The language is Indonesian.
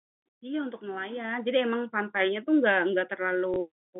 Iya untuk nelayan. Jadi emang pantainya tuh nggak nggak terlalu